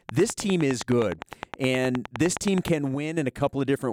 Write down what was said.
this team is good. And this team can win in a couple of different